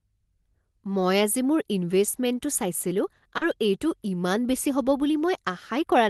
মই আজি মোৰ ইনভেষ্টমেণ্টটো চাইছিলোঁ আৰু এইটো ইমান বেছি হ'ব বুলি মই আশাই কৰা